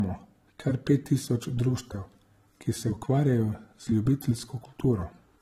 kar pet tisoč društev, ki se ukvarjajo z ljubiteljsko kulturo.